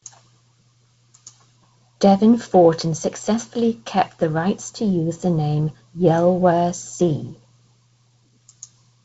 Devin fought and successfully kept the rights to use the name "yelworC".